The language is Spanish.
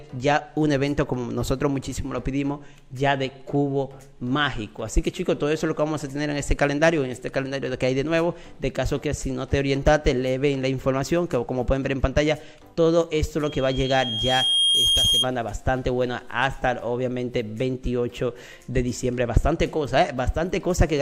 ya un evento como nosotros muchísimo lo pedimos ya de Cubo Mágico. Así que chicos, todo eso es lo que vamos a tener en este calendario, en este calendario de que hay de nuevo. De caso que si no te orientaste, le ven la información, que como pueden ver en pantalla, todo esto es lo que va a llegar ya esta semana bastante buena hasta obviamente 28 de diciembre. Bastante cosa, ¿eh? bastante cosa que